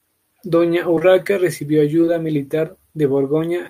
Doña Urraca recibió ayuda militar de Borgoña